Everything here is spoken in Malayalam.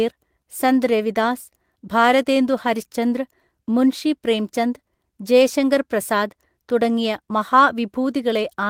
സന്ത് രവിദാസ്, ഭാരതേന്ദു ഹരിശ്ചന്ദ്ര്, മുൻഷി പ്രേംചന്ദ്, ജയശങ്കർ പ്രസാദ് തുടങ്ങിയ മഹാ വിഭൂതികളെ